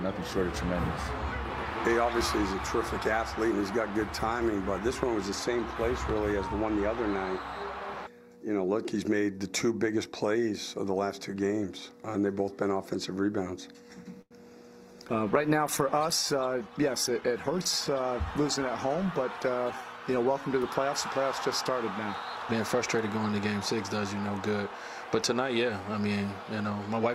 nothing short of tremendous. He obviously is a terrific athlete and he's got good timing, but this one was the same place really as the one the other night. You know, look, he's made the two biggest plays of the last two games, uh, and they've both been offensive rebounds. Uh, right now, for us, uh, yes, it, it hurts uh, losing at home, but uh, you know, welcome to the playoffs. The playoffs just started now being frustrated going to game six does you no good. But tonight, yeah, I mean, you know, my wife